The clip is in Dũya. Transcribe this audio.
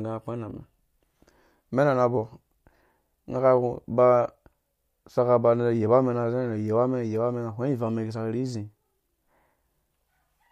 mɛna na bo nga ka ba saka ba yeba mɛn na hwenga ivang mɛnki saki ni zi